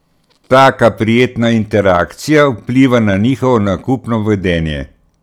Taka prijetna interakcija vpliva na njihovo nakupno vedenje.